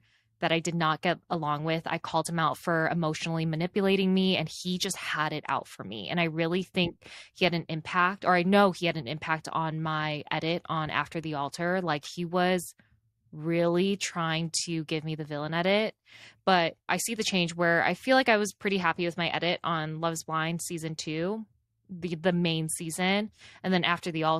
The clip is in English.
that I did not get along with. I called him out for emotionally manipulating me, and he just had it out for me. And I really think he had an impact, or I know he had an impact on my edit on After the Altar. Like he was really trying to give me the villain edit. But I see the change where I feel like I was pretty happy with my edit on Love's Blind season two the the main season and then after the